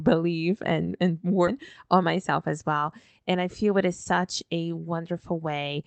believe and, and work on on myself as well. And I feel it is such a wonderful way